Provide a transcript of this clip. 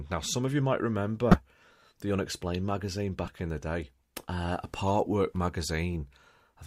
Now, some of you might remember the Unexplained magazine back in the day uh, a work magazine. I